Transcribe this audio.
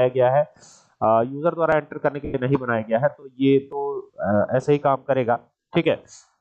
गया है आ, यूजर द्वारा एंटर करने के नहीं बनाया गया है तो ये तो ऐसे ही काम करेगा ठीक है